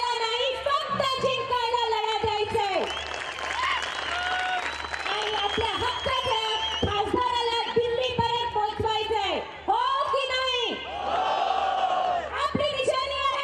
नाही फक्त जिंकायला लढा द्यायचंय आणि आपल्या हक्काच्या खासदाराला दिल्ली पर्यंत पोहोचवायचंय हो की नाही आपली निशाणी